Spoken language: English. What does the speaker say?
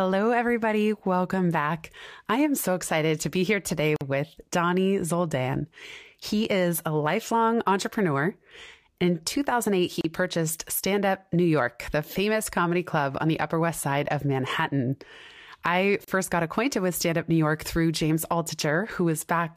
Hello, everybody. Welcome back. I am so excited to be here today with Donnie Zoldan. He is a lifelong entrepreneur. In 2008, he purchased Stand Up New York, the famous comedy club on the Upper West Side of Manhattan. I first got acquainted with Stand Up New York through James Altucher, who was back